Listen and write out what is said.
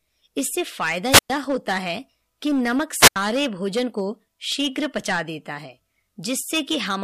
इससे फायदा यह होता है कि नमक सारे भोजन को शीघ्र पचा देता है जिससे कि